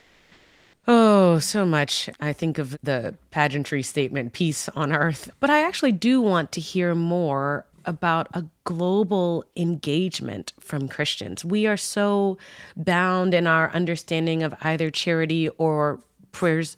Oh, so much. I think of the pageantry statement, peace on earth. But I actually do want to hear more about a global engagement from Christians. We are so bound in our understanding of either charity or prayers